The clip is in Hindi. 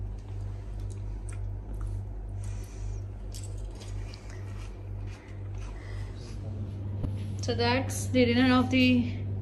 so that's the dinner of the